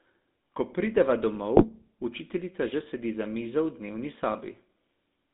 Ko prideva domov, učiteljica že sedi za mizo v dnevni sobi.